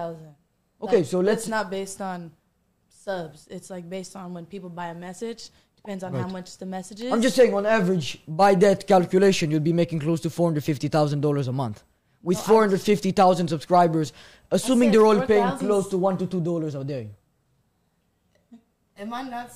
Okay, like, so let's. It's not based on subs. It's like based on when people buy a message Depends on right. how much the message is. I'm just saying, on average, by that calculation, you'd be making close to four hundred fifty thousand dollars a month with no, 450,000 subscribers, assuming they're all paying 000. close to one to two dollars a day. Am I not